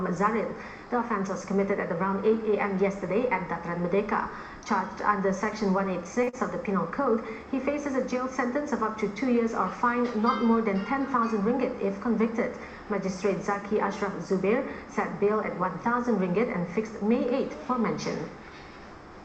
Zarin. The offence was committed at around 8 a.m. yesterday at Dataran Merdeka. Charged under Section 186 of the Penal Code, he faces a jail sentence of up to two years or fine not more than 10,000 ringgit if convicted. Magistrate Zaki Ashraf Zubair set bail at 1,000 ringgit and fixed May 8 for mention.